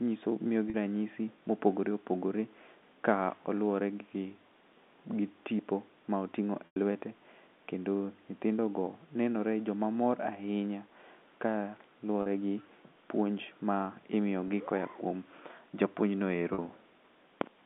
omiyogi ranyisi ma opogore opogore kaluwore gi tipo ma oting'o elwete. Kendo nyithindogo nenore joma mor ahinya ka luwore gi puonj ma imiyogi koa kuom japuonj no ero.